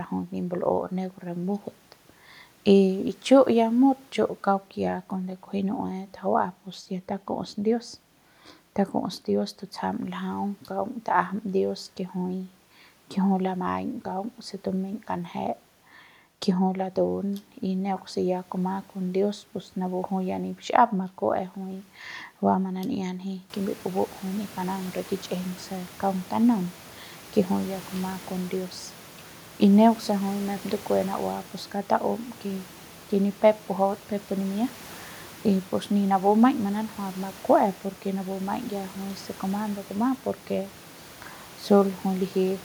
rajuik nip mbal'u neuk ne mu'jut y y chu y chu ya mut chu kauk ya kunade kunji nu'ue tajua'a pus ya taku'us dios taku'us dios tutsjam ljau kaung ta'ajam dios ke jui ke jui lamaiñ kaung se tumeiñ kanjet ke jui latuun y neuk se ya kuma kon dios pus napu jui ya nixap makue'e jui manan'ia nji kimbiep kupu jui ya kanaung re kichjiñ se kaung tanaun ke jui ya kuma kon dios y neuk se jui ni ndukue na'ua pus kaung ta'um ke ni pep kujuaut peuk pu nimia y pus ni napu maiñ ni nanjuap makue'e por ke napu maiñ ya jui se kuma pu kuma por ke sul jui liji